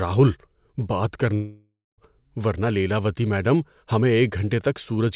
راہل! بات کرنا ورنہ لیلاوتی میڈم ہمیں ایک گھنٹے تک سورج